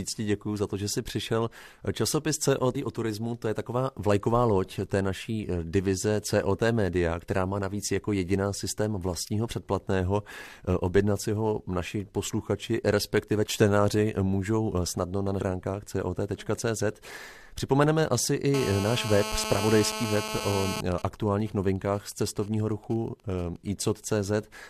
víc ti děkuji za to, že jsi přišel. Časopis COT celý o turismu, to je taková vlajková loď té naší eh, divize COT Media, která má navíc jako jediná systém vlastního předplatného. Eh, objednat si ho naši posluchači, respektive čtenáři, eh, můžou eh, snadno na našich stránkách cot.cz. Připomeneme asi i náš web, spravodajský web o aktuálních novinkách z cestovního ruchu icot.cz